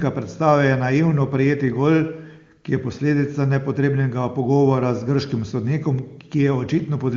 predstave je naivno prejeti gol, ki je posledica nepotrebnega pogovora z grškim sodnikom, ki je očitno